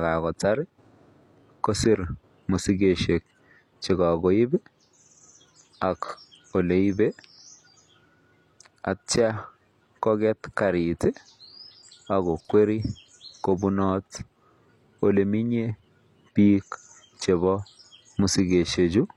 yekakotar kosir mosikoshek chekokoib ak ole ibe ak ityo kokwet karit ak kokwerie kobunot. Ole menye bik chebo mosikoshek chuu